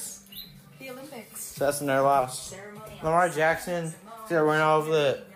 The Olympics. So that's another loss. Lamar Jackson is gonna run all over the.